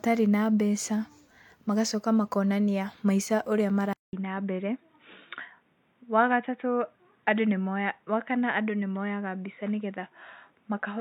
matarĩ na mbeca, magacoka makonania maica ũrĩa marathiĩ na mbere. Wagatatũ andũ nĩ moyaga. Wakana andũ nĩ moyaga mbica nĩgetha makahota